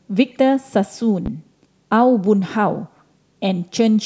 Victor Sassoon Aw Boon Haw and Chen